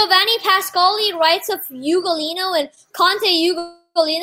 Giovanni Pascoli writes of Ugolino in 'Conte Ugolino',